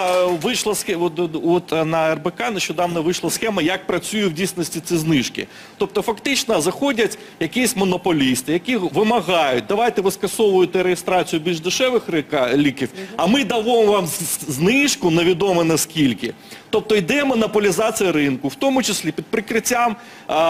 вийшла от, е, на РБК нещодавно вийшла схема, як працює в дійсності ці знижки. Тобто, фактично заходять якісь монополісти, які вимагають, давайте ви скасовуєте реєстрацію більш дешевих ліків, а ми дамо вам знижку, невідомо наскільки. Тобто йде монополізація ринку, в тому числі під прикриттям а,